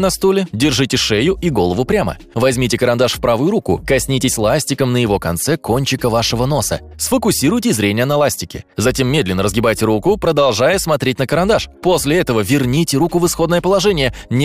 на стуле, держите шею и голову прямо. Возьмите карандаш в правую руку, коснитесь ластиком на его конце кончика вашего носа. Сфокусируйте зрение на ластике. Затем медленно разгибайте руку, продолжая смотреть на карандаш. После этого верните руку в исходное положение, не